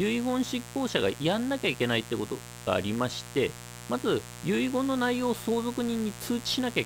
遺言執行者がやんなきゃいけないってことがありまして、まず、遺言の内容を相続人に通知しなきゃい